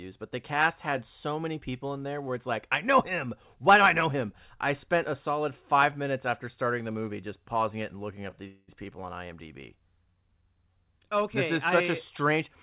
use. But the cast had so many people in there where it's like, I know him. Why do I know him? I spent a solid five minutes after starting the movie just pausing it and looking up these people on IMDb. Okay. This is such I... a strange.